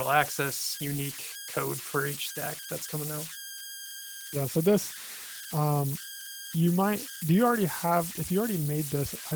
access unique code for each stack that's coming out. Yeah. So this, um, you might do you already have if you already made this, I